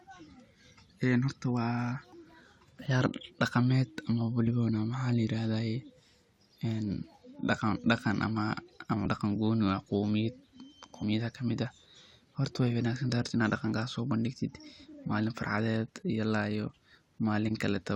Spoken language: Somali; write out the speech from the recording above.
Horta waa ciyar dagamed wuxuu matalayaa munaasabad bulsho oo ka dhacaysa deegaan miyi ah, halkaas oo dadku u safan yihiin si nidaamsan. Waxaa dareemi karaa is-dhexgalka bulshada, ixtiraamka dhaqanka, iyo dadaalka lagu muujinayo wadajirka iyo wacyigelinta. Dharka dhaqameed ee qaar ka mid ah haweenka ay xiran yihiin wuxuu muujinayaa aqoonsi dhaqan iyo malin farxad iyo malinkalabo.